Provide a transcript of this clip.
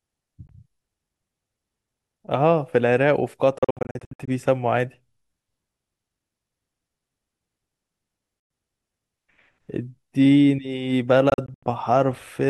اه في العراق وفي قطر وفي الحتت دي بيسموا عادي اديني بلد بحرف